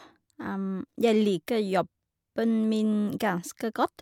Jeg liker jobben min ganske godt.